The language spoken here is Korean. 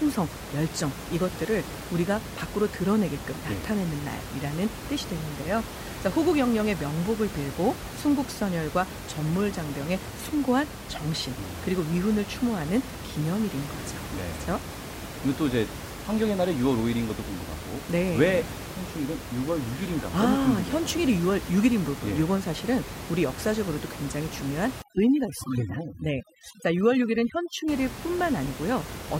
충성, 열정 이것들을 우리가 밖으로 드러내게끔 예. 나타내는 네. 날이라는 뜻이 되는데요. 자, 호국 영령의 명복을 빌고 순국선열과 전물장병의 숭고한 정신 음. 그리고 위훈을 추모하는 기념일인 거죠. 네. 그렇죠? 그러면 또 이제 환경의 날이 6월 5일인 것도 궁금하고 네. 왜 현충일은 6월 6일인가? 아, 현충일이 6월 6일인 부분. 예. 요건 사실은 우리 역사적으로도 굉장히 중요한 의미가 있습니다. 아, 네. 네. 자, 6월 6일은 현충일일 뿐만 아니고요.